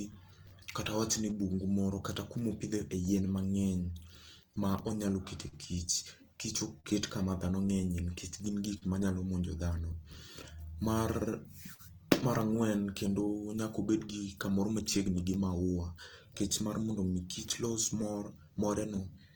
kata awachni bungo moro kata kamaopidhe yien mangeny maonyalo kete kic kich ok ket kama dhano ngenye nikech gin gik manyalo monjo dhano mara ngwen kendo nyakobedgi kamoro machiegni gi maua nikech mar mondo mi kich los more no